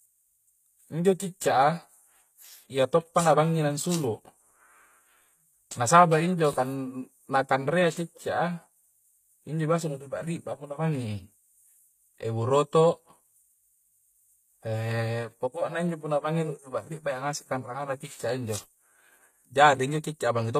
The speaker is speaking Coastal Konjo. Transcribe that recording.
Injo cicca a iya tompa na banging nang sulu nasabai injo na kanrea cicca a injo biasa nu ri'ba-'ri'ba punna banging i, e buroto pokokna injo punna banging nu ri'ba-ri'ba iya ngase i kanranganna cicak a injo jari injo cicca a banging to